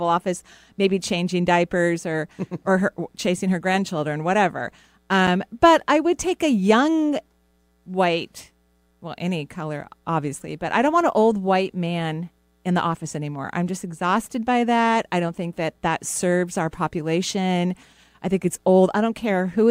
Office, maybe changing diapers or or her, chasing her grandchildren, whatever. Um, but I would take a young white, well, any color, obviously, but I don't want an old white man in the office anymore. I'm just exhausted by that. I don't think that that serves our population. I think it's old. I don't care who